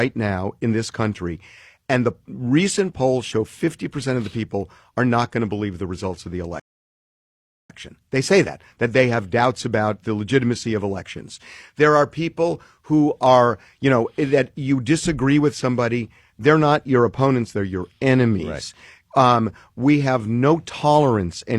right now in this country, and the recent polls show 50% of the people are not going to believe the results of the election. They say that, that they have doubts about the legitimacy of elections. There are people who are, you know, eh, that you disagree with somebody, they're not your opponents, they're your enemies. Right. Um, we have no tolerance